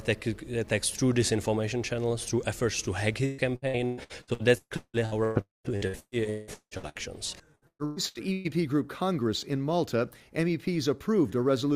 attack, attacks through disinformation channels, through efforts to hack his campaign. So that's clearly how Russia to interfere in the French elections. At a recent EPP Group Congress in Malta, MEPs approved a resolution